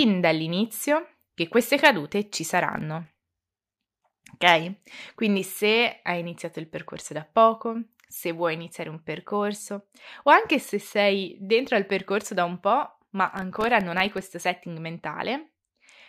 dall'inizio che queste cadute ci saranno. Ok? Quindi se hai iniziato il percorso da poco, se vuoi iniziare un percorso o anche se sei dentro al percorso da un po', ma ancora non hai questo setting mentale,